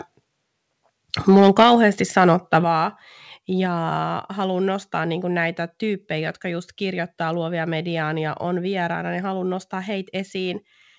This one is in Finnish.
mulla on kauheasti sanottavaa ja haluan nostaa niin kuin näitä tyyppejä, jotka just kirjoittaa luovia mediaan ja on vieraana, niin haluan nostaa heitä esiin.